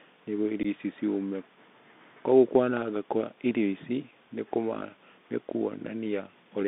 nĩguo irio ici ciume. Koguo kwananga kwa irio ici, nĩ kuonania ũrĩa